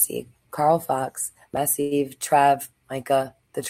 Carl Fox, Massiv Trav, Micah, The